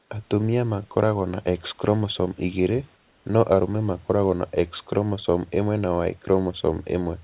Atumia makoragwo na X chromosome igĩrĩ, no arũme makoragwo na X chromosome ĩmwe na Y chromosome ĩmwe.